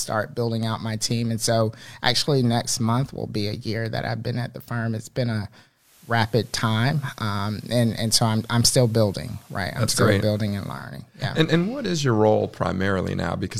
start building out my team. And so, actually, next month will be a year that I've been at the firm. It's been a rapid time, um, and and so I'm I'm still building, right? I'm That's still great. building and learning. Yeah. And and what is your role primarily now? Because